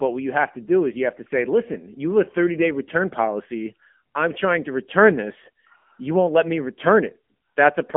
But what you have to do is you have to say, listen, you have a 30 day return policy. I'm trying to return this. You won't let me return it. That's a